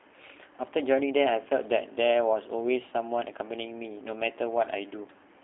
after joining them I felt that there was always someone accompanying me no matter what I do